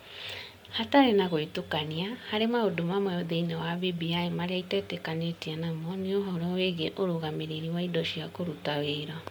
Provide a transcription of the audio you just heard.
Hatarĩ na gwĩtukania, harĩ maũndũ mamwe thĩinĩ wa BBI marĩa itetĩkanĩire namo nĩ ũhoro wĩgiĩ ũrũgamĩrĩri na indo cia kũruta wĩra.